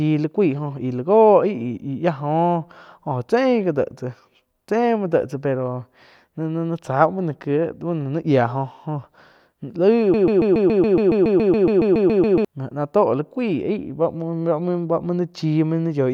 chi li cuaih jo aih la jóh yíah joh oh jo chein gi déh tsáh chem muoh déh tsá pero ni-ni cha muoh kieh ba no nain yiah joh laih náh toh li cuaih aih ba muo ba muo nain chií main yoih